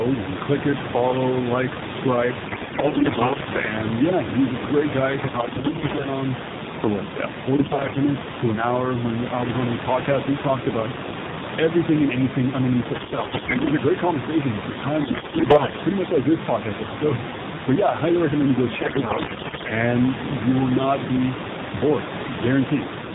You can click it, follow, like, subscribe, all the above. And yeah, he's a great guy to talk to. We went on for what, uh, 45 minutes to an hour when we, I was on his podcast. We talked about everything and anything underneath the sun. And it was a great conversation. The time just flew by, pretty much like this podcast episode. But yeah, I highly recommend you go check him out and you will not be bored, guaranteed.